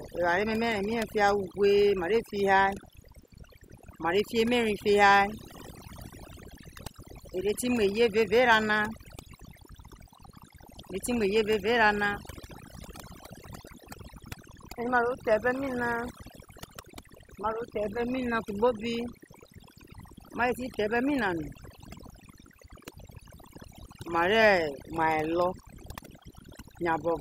eware memerw mi fia ugwe fia mare mu eye evao era na eve ti mu eye eve eve era na ere ma ro the ebe mi na ere maro the ebe mi na oke kpobi ma je ti the ebe mi na no mare muho eloyo abo